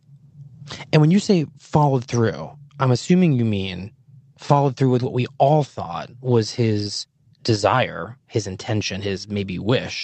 And when you say followed through, I'm assuming you mean followed through with what we all thought was his desire, his intention, his maybe wish